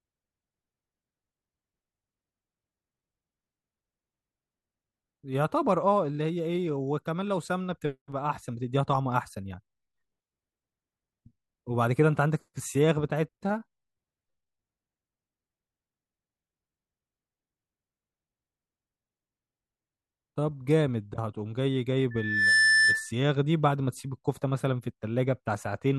يعتبر اه اللي هي ايه وكمان لو سمنة بتبقى احسن بتديها طعم احسن يعني وبعد كده انت عندك السياخ بتاعتها طب جامد هتقوم جاي جايب ال- السياخ دي بعد ما تسيب الكفتة مثلا في التلاجة بتاع ساعتين